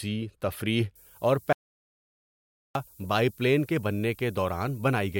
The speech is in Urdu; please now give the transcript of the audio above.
تفریح اور بائپلین، کے بننے کے دوران بنائی